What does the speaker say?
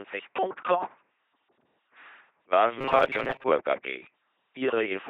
Börsenradio Network AG. Ihre